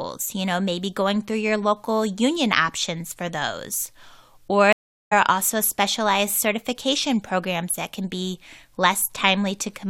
you know, maybe going through your local union options for those. Or are also specialized certification programs that can be less timely to